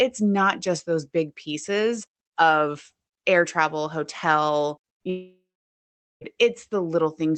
It's not just those big pieces of air travel, hotel, you It's the little things